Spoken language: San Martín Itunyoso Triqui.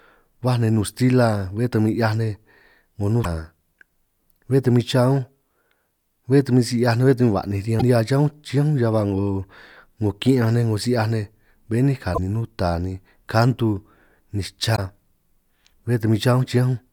baj nej nnun stila, bé ta min 'hiaj nej 'ngo bé ta min chaj únj, bé ta min si 'hiaj nej bé ta min hua'ninj riñan nihia cha únj chiñánj únj, ñan ba 'ngo ki'ñanj nej 'ngo si 'hiaj nej, bé 'nín kane ni nuta, ni kantu ni cha, bé ta huin chá únj chiñánj únj.